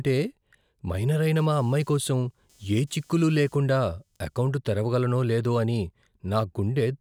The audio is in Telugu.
మైనర్ అయిన మా అమ్మాయి కోసం ఏ చిక్కులు లేకుండా ఎకౌంటు తెరవగలనో లేదో అని నా గుండె